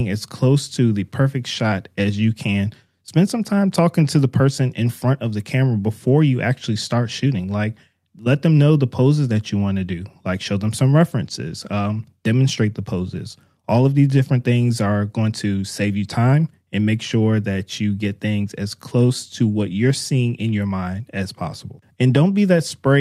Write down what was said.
as close to the perfect shot as you can, spend some time talking to the person in front of the camera before you actually start shooting. Like, let them know the poses that you want to do, like, show them some references, um, demonstrate the poses. All of these different things are going to save you time and make sure that you get things as close to what you're seeing in your mind as possible. And don't be that spray